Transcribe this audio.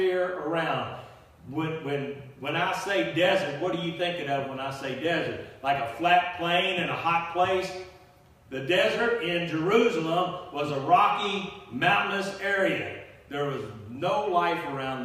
around. When, when, when I say desert, what are you thinking of when I say desert? Like a flat plain and a hot place? The desert in Jerusalem was a rocky, mountainous area. There was no life around